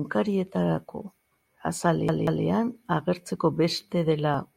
Egunkarietako azalean agertzeko beste dela